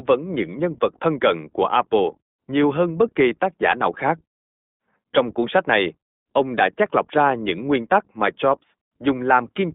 vấn những nhân vật thân cận của Apple nhiều hơn bất kỳ tác giả nào khác. Trong cuốn sách này, ông đã chắc lọc ra những nguyên tắc mà Jobs dùng làm kim